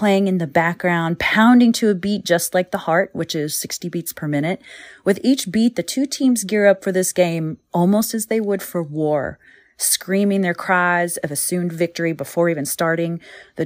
playing in the background, pounding to a beat just like the heart, which is 60 beats per minute. With each beat, the two teams gear up for this game almost as they would for war screaming their cries of assumed victory before even starting, the